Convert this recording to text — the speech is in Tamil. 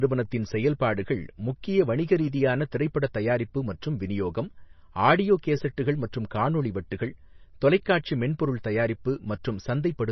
நிறுவனத்தின் செயல்பாடுகள் முக்கிய வணிக ரீதியான திரைப்படத் தயாரிப்பு மற்றும் விநியோகம், ஆடியோ கேசட்டுகள் மற்றும் காணொளி வட்டுகள், தொலைக்காட்சி மென்பொருள் தயாரிப்பு மற்றும் சந்தைப்படுத்துதல்